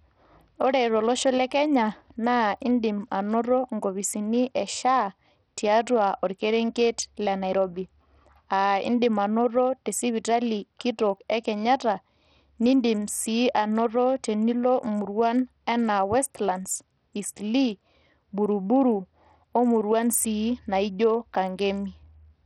Ore tolosho le kenya naa indim anoto nkopisini e SHA tiatua orkerenget le Nairobi aa indim anoto te sipitali kitok e Kenyatta nindim sii anoto tenilo murruan enaa Westlands ,Easthleigh ,Buruburu omuruan sii naijo Kangemi